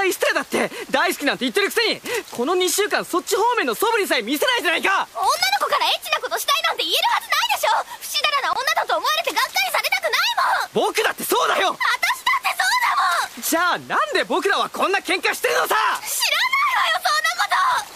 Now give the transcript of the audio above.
体ステラだって大好きなんて言ってるくせにこの2週間そっち方面の素振りさえ見せないじゃないか女あなんで僕らはこんな喧嘩してるのさ知らないわよそんなこ